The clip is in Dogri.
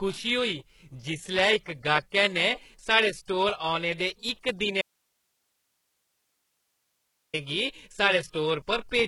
खुशी होई जिसलै इक गाह्कै ने साढ़े स्टोर औने दे इक दिनै गी साढ़े स्टोर पर